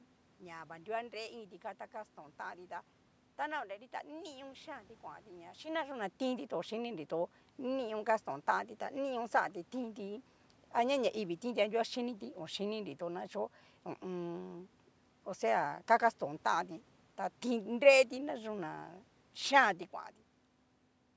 ña va nruare iintika ta kaston tanti ta tanaonreri ta nion yianti kuanti ña chinayuña tinti to ochininri tu ochininri tó nion kaston tanti ta nion xanti tinti aña ñaivii tinti a nruguan xiniti ochininri tu na acho osea kakaston tanti ati nreti nayuna yianti kuanti.